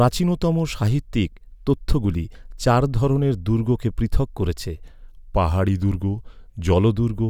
প্রাচীনতম সাহিত্যিক তথ্যগুলি চার ধরনের দুর্গকে পৃথক করেছে, পাহাড়ি দুর্গ, জলদুর্গ,